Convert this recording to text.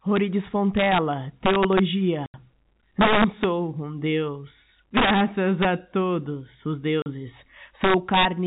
Rorides Fontella, Teologia. Não sou um deus, graças a todos os deuses. Sou carne